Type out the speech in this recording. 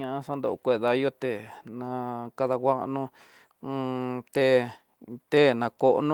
xanda ken kuedayoté, na kadanguano un té té nakono